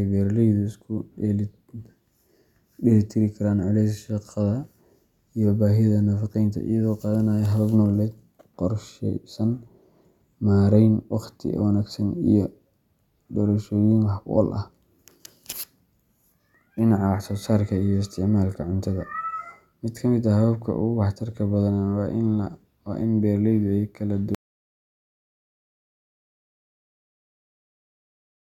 beeraleydu isku dheelitiri karaan culayska shaqada iyo baahida nafaqeynta, iyagoo qaadanaya hab-nololeed qorsheysan, maarayn waqti oo wanaagsan, iyo doorashooyin wax-ku-ool ah oo dhinaca wax-soosaarka iyo isticmaalka cuntada. Mid ka mid ah hababka ugu waxtarka badan waa in beeraleydu ay kala